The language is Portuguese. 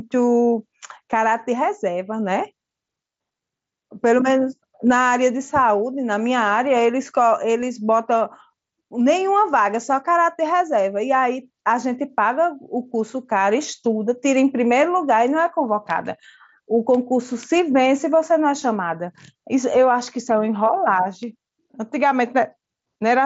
muito caráter reserva, né? Pelo menos na área de saúde, na minha área, eles, co- eles botam nenhuma vaga, só caráter reserva. E aí a gente paga o curso caro, estuda, tira em primeiro lugar e não é convocada. O concurso se vence e você não é chamada. Isso, eu acho que isso é uma enrolagem. Antigamente né, não era